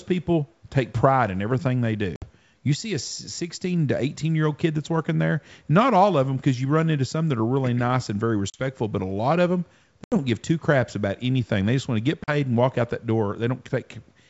people take pride in everything they do. You see a 16 to 18 year old kid that's working there, not all of them, because you run into some that are really nice and very respectful, but a lot of them, they don't give two craps about anything. They just want to get paid and walk out that door. They don't take